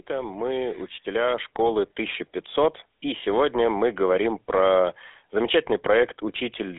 мы учителя школы 1500, и сегодня мы говорим про замечательный проект «Учитель